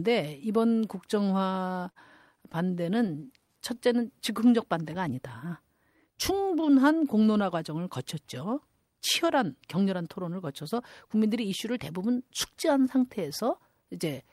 건데 이번 국정화 반대는 첫째는 즉흥적 반대가 아니다. 충분한 공론화 과정을 거쳤죠. 치열한 격렬한 토론을 거쳐서 국민들이 이슈를 대부분 숙지한 상태에서 이제